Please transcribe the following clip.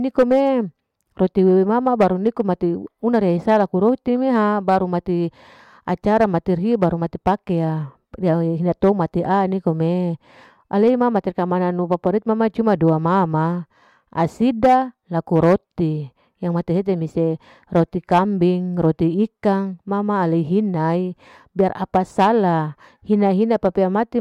nikom'e, mate wewe ma matisa mati nikkom'e, rumati acara matir he baru matir pake ya, riya tomat'e pea' nikom'e alei ma mater kamananu paparipi cuma dua ma ma, hasida. laku roti, roti kambing roti ikan, ma ma aleihina biar apasala hina-hina pepaya mati,